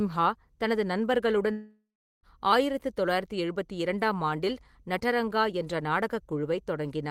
சிம்ஹா, தனது நண்பர்களுடன் ஆயிரத்து தொள்ளாயிரத்தி எழுபத்தி இரண்டாம் ஆண்டில் "நடரங்கா" என்ற நாடகக் குழுவைத் தொடங்கினார்.